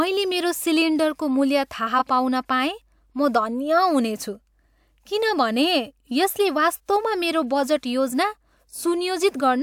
मैले मेरो सिलिन्डरको मूल्य थाहा पाउन पाए म धन्य हुनेछु किनभने यसले वास्तवमा मेरो बजट योजना सुनियोजित गर्न